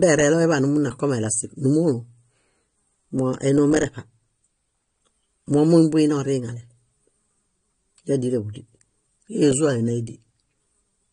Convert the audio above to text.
ondereloḃaan numunakom elasik númolom. Móo énoo mereṗa. Momumbuinioriñale, yádilaḃudi, ézualenaediel.